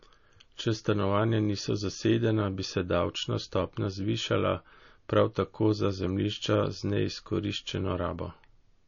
Če stanovanja niso zasedena, bi se davčna stopnja zvišala, prav tako za zemljišča z neizkoriščeno rabo.